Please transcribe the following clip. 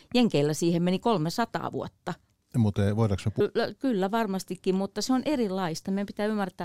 Jenkeillä siihen meni 300 vuotta – mutta voidaanko me puhua Kyllä, kyllä varmastikin, mutta se on erilaista. Meidän pitää ymmärtää,